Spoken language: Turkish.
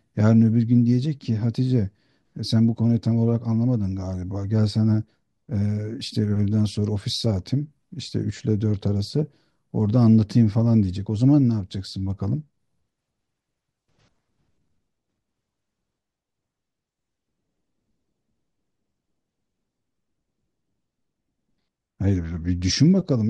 Yarın öbür gün diyecek ki Hatice e, sen bu konuyu tam olarak anlamadın galiba. Gel sana e, işte öğleden sonra ofis saatim işte 3 ile 4 arası orada anlatayım falan diyecek. O zaman ne yapacaksın bakalım? Hayır bir bir düşün bakalım